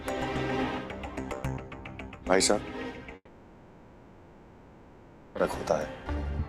भाई साहब फर्क होता है